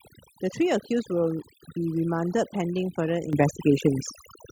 the three accused will be remanded pending further investigations